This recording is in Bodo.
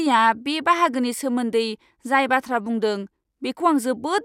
बे बाहागोनि सोमोन्दै जाय बाथ्रा बुंदों, बेखौ आं जोबोद